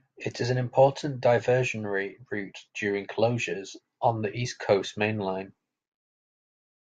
It is an important diversionary route during closures on the East Coast Main Line.